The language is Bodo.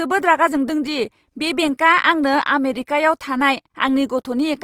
जोबोद रागा जोंदों दि बे बेंकआ आंनो आमेरिकायाव थानाय आंनि गथ'नि